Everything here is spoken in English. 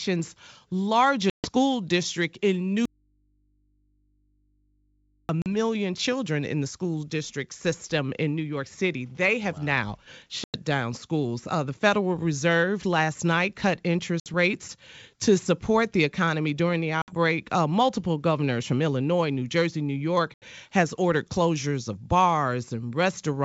nation's largest school district in New a million children in the school district system in New York City. They have wow. now shut down schools. Uh, the Federal Reserve last night cut interest rates to support the economy during the outbreak. Uh, multiple governors from Illinois, New Jersey, New York has ordered closures of bars and restaurants